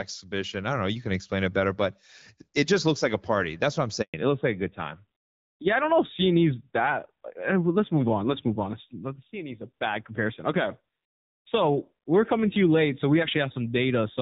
exhibition. I don't know. You can explain it better, but it just looks like a party. That's what I'm saying. It looks like a good time. Yeah, I don't know if CNE's that. Eh, let's move on. Let's move on. The CNE's a bad comparison. Okay. So we're coming to you late. So we actually have some data. So,